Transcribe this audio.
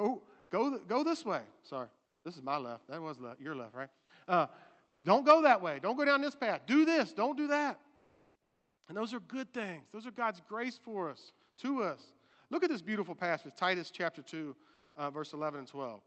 Go, go, go this way. Sorry, this is my left. That was left, your left, right? Uh, don't go that way. Don't go down this path. Do this. Don't do that. And those are good things. Those are God's grace for us, to us. Look at this beautiful passage, Titus chapter 2, uh, verse 11 and 12.